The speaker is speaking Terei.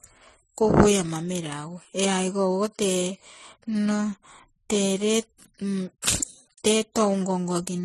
kugui ama melagu ee aigou ogo tee nno lee, tee touno ngongoginno